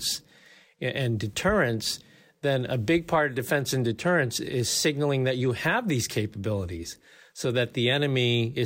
and deterrence, then a big part of defense and deterrence is signaling that you have these capabilities so that the enemy is